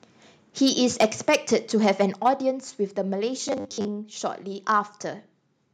he is expected to have an audience with the Malaysian King shortly after